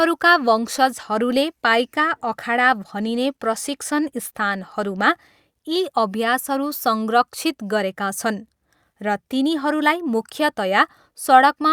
उनीहरूका वंशजहरूले पाइका अखाडा भनिने प्रशिक्षण स्थानहरूमा यी अभ्यासहरू संरक्षित गरेका छन्, र तिनीहरूलाई मुख्यतया सडकमा